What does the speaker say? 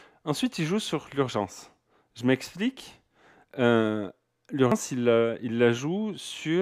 Ensuite, il joue sur l'urgence. Je m'explique. Euh, l'urgence, il, il, la joue sur,